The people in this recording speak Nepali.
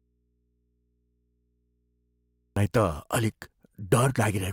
मलाई त अलिक डर लागिरहेको